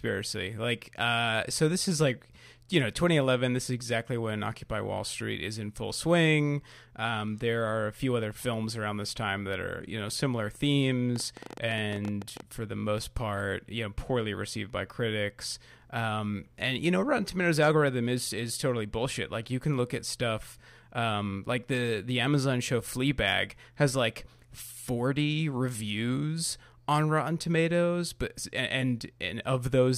conspiracy. Like, uh, so this is like, you know, 2011. This is exactly when Occupy Wall Street is in full swing. Um, there are a few other films around this time that are you know similar themes, and for the most part, you know, poorly received by critics. Um, and you know, Rotten Tomatoes algorithm is is totally bullshit. Like, you can look at stuff um, like the the Amazon show Fleabag has like 40 reviews on Rotten Tomatoes, but and and of those